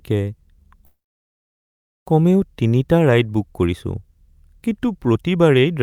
কমেও ৩টা ride book কৰিছো, কিন্তু প্ৰতিবাৰেই